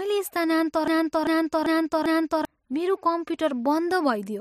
मैैैले स्थानान्तरण मेरो कम्प्युटर बन्द भइदियो।